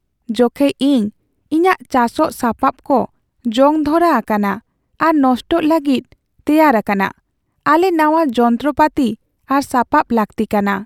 ᱡᱚᱠᱷᱮᱡ ᱤᱧ ᱤᱧᱟᱹᱜ ᱪᱟᱥᱚᱜ ᱥᱟᱯᱟᱵ ᱠᱚᱡᱚᱝ ᱫᱷᱚᱨᱟ ᱟᱠᱟᱱᱟ ᱟᱨ ᱱᱚᱥᱴᱚᱜ ᱞᱟᱹᱜᱤᱫ ᱛᱮᱭᱟᱨ ᱟᱠᱟᱱᱟ ᱾ ᱟᱞᱮ ᱱᱟᱶᱟ ᱡᱚᱱᱛᱚᱨᱯᱟᱹᱛᱤ ᱟᱨ ᱥᱟᱯᱟᱵ ᱞᱟᱹᱠᱛᱤ ᱠᱟᱱᱟ ᱾